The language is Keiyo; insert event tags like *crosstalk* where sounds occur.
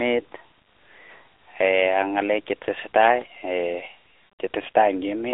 emet, *hesitation* ak ng'alek che tesetai *hesitation* chetesetai eng' emet